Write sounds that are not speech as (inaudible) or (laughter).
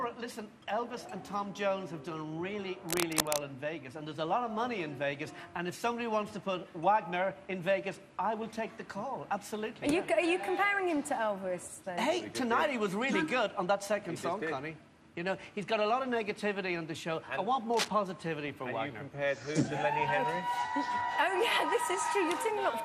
listen, Elvis and Tom Jones have done really, really well in Vegas, and there's a lot of money in Vegas. And if somebody wants to put Wagner in Vegas, I will take the call. Absolutely. Are you, are you comparing him to Elvis? Hey, tonight he was really good on that second song, Konnie. You know, he's got a lot of negativity on the show. And I want more positivity for and Wagner. you compared who to Lenny Henry? (laughs) oh, yeah, this is true. You're doing a lot of